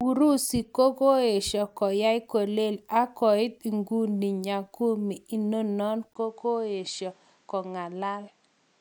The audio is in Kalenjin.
Urusi ko kakoesha koya kolel ,ak koit iguni nyagumi inano ko kakoesha kongalal